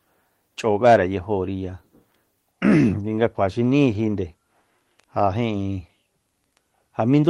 chꞌoꞌbereyajoriya kui nga kjua xi niꞌinjinde ja ijin ja mindu